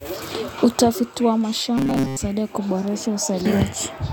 Utafiti wa mashamba unasaidia kuboresha uzalishaji.